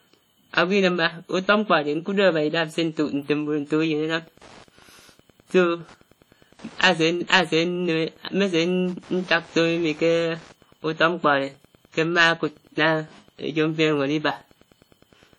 ágwó inàmá utó mkpó ádè nkutó ábá idáhá'm sé ntók ntè mmé ntókáyén ánàm so ásé nném, mmésé nchák ké ámi ké utó mkpó ádé ké mmá kud ná éyó mfin ámi ánuk ádibá.